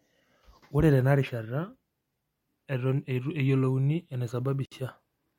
Ore tenarishasta, eton eitu eyiolouni enaisababisha.